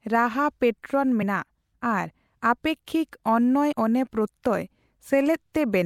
ᱨᱟᱦᱟ ᱯᱮᱴᱚᱨᱚᱱ ᱢᱮᱱᱟᱜᱼ ᱟᱨ ᱟᱯᱮᱠᱠᱷᱤᱠ ᱚᱱᱱᱚᱭᱼᱚᱱᱮ ᱯᱨᱚᱛᱛᱚᱭ ᱥᱮᱞᱮᱫᱛᱮ